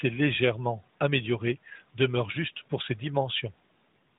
légèrement améliorée demeure juste pour ses dimensions.